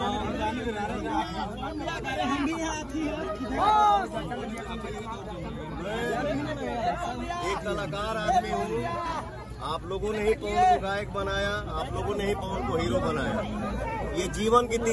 हम भी यहाँ एक कलाकार आदमी हूँ आप लोगों ने ही पवन को गायक बनाया आप लोगों ने ही पवन को हीरो बनाया ये जीवन की